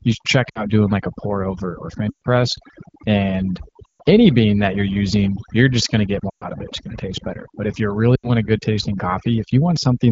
you should check doing like a pour over or French press. And any bean that you're using, you're just going to get more out of it. It's going to taste better. But if you really want a good tasting coffee, if you want something